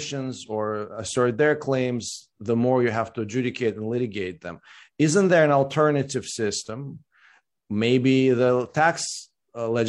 positions or assert their claims, the more you have to adjudicate and litigate them. Isn't there an alternative system? Maybe the tax uh,